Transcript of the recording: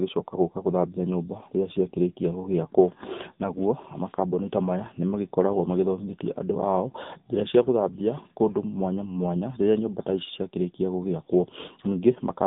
magĩcoka gũka gũthambia nyũmba rĩrĩa ciakĩrĩkia gũgĩakwo, naguo makamboni ta maya nĩ magĩkoragwo magĩthomithĩtie andũ ao njĩra cia gũthambia kũndũ mwanya mwanya rĩrĩa nyũmba ta ici ciakĩrĩkia gũgĩakwo. Ningĩ